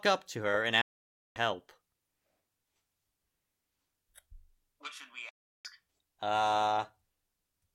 up to her and help. What should we ask? Uh.